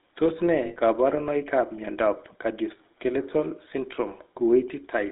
Tos ne kaborunoikap miondop Cardioskeletal syndrome Kuwaiti